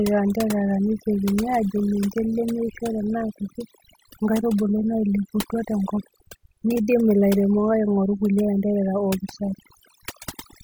lelo anterera neitekini ajo ninche lemeishio tenaa kutik nkaitubulu naileputwa tenkop, neidim ilairemok aaing'oru kulie anterera oopashari.